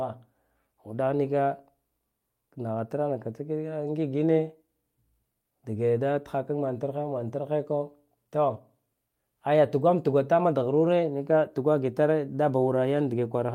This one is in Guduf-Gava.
ufakhnika naghatranaka takine do ngigine dige da tkhakak mantarhe mana mantarheka to aya tugwan tugwa tamat ghrure nika tugwagitor taba wura yan dge kwara